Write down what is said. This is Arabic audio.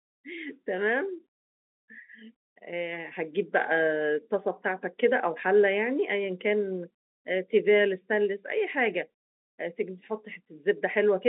تمام آه، هتجيب بقى الطاسة بتاعتك كده أو حلة يعني أيا كان آه، تيفال ستانلس أي حاجة آه، تيجي تحط حتة زبدة حلوة